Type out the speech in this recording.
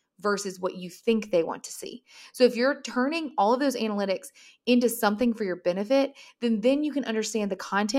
versus what you think they want to see. So if you're turning all of those analytics into something for your benefit, then then you can understand the content